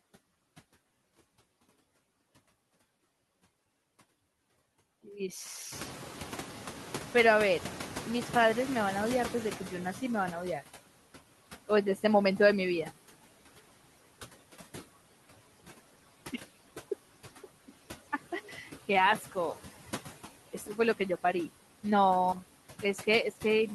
Ish. Pero a ver, mis padres me van a odiar desde que yo nací, me van a odiar. O desde este momento de mi vida. ¡Qué asco! Esto fue lo que yo parí. No, es que, es que